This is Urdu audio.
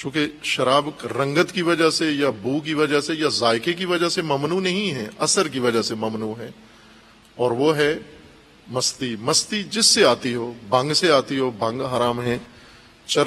چونکہ شراب رنگت کی وجہ سے یا بو کی وجہ سے یا ذائقے کی وجہ سے ممنوع نہیں ہے اثر کی وجہ سے ممنوع ہے اور وہ ہے مستی مستی جس سے آتی ہو بانگ سے آتی ہو بانگ حرام ہے چرس